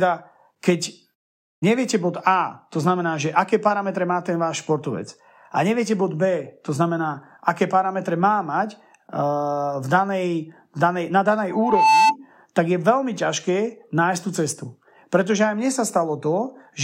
teda, keď neviete bod A, to znamená, že aké parametre má ten váš športovec, a neviete bod B, to znamená, aké parametre má mať uh, v danej, v danej, na danej úrovni, tak je veľmi ťažké nájsť tú cestu. Pretože aj mne sa stalo to,